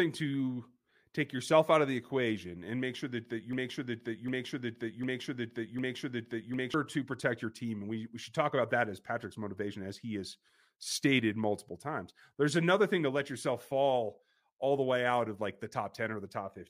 thing to take yourself out of the equation and make sure that, that you're order to protect your team. And we, we should talk about that as Patrick's motivation, as he has stated multiple times. There's another thing to let yourself fall all the way out of like the top 10 or the top